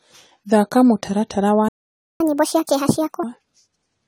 thaka mũtaratara wa nyĩmbo cĩa kieha cĩakwa